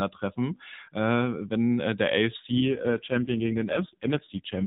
aufeinandertreffen, äh, wenn äh, der AFC-Champion gegen den NFC-Champion